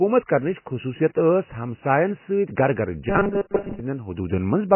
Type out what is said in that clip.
حكوُمت كرنٕچ خصوُصیت ٲس ہمسایَن سۭتۍ گرِ گرِ جنٛگ تہٕ ٲمہِ سٕنٛدٮ۪ن حدۄُدن منز